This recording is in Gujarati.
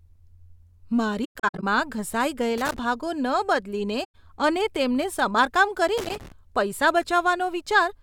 મારી કારમાં ઘસાઈ ગયેલા ભાગો ન બદલીને અને તેમને સમારકામ કરીને પૈસા બચાવવાનો વિચાર